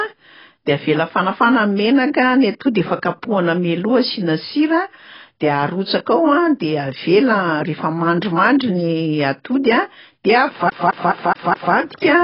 de avela hafanafana ny menaka, ny atody efa kapohana mialoha asiana sira, de arotsaka ao de avela, rehefa mandrimandry ny atody a de avadika,